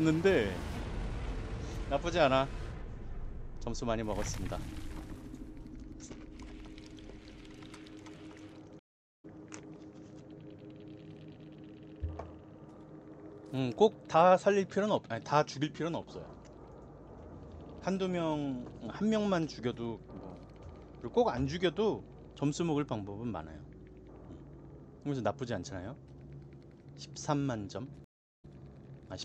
썼는데 나쁘지 않아 점수 많이 먹었습니다 음꼭 다 살릴 필요는 없다 죽일 필요는 없어요 한두 명, 한 명만 죽여도 뭐, 꼭안 죽여도 점수 먹을 방법은 많아요. 음. 그래서 나쁘지 않잖아요. 13만 점. 아,